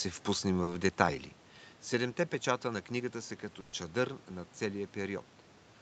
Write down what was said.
се впуснем в детайли. Седемте печата на книгата са като чадър на целия период.